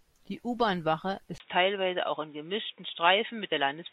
Die U-Bahn-Wache ist teilweise auch in gemischten Streifen mit der Landespolizei